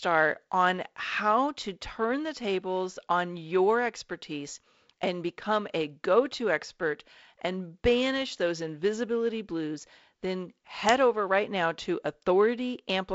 start on how to turn the tables on your expertise and become a go to expert and banish those invisibility blues, then head over right now to